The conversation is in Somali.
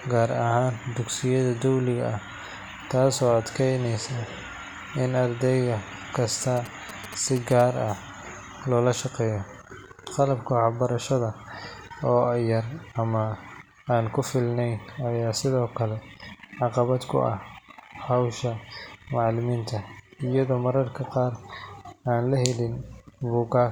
si kasta qalabka wax barashaada oo tar ama an ku filnen,